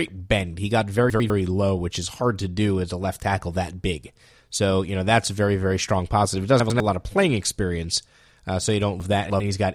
great bend. He got very, very low, which is hard to do as a left tackle that big. So, you know, that's a very, very strong positive. He doesn't have a lot of playing experience, uh, so you don't love that. And he's got